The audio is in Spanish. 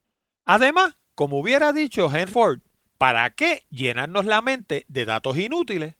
Además, como hubiera dicho Henry Ford, ¿para qué llenarnos la mente de datos inútiles